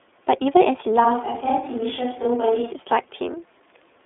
but even as he laughs I sense he wishes nobody disliked him